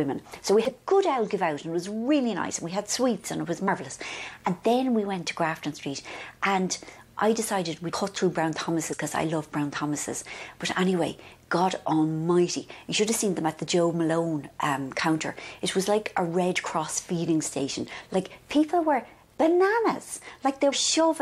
women. So we a good owl give out and it was really nice, and we had sweets and it was marvellous. And then we went to Grafton Street, and I decided we'd cut through Brown Thomas's because I love Brown Thomas's. But anyway, God Almighty, you should have seen them at the Jo Malone um, counter. It was like a Red Cross feeding station. Like people were bananas. Like they shoving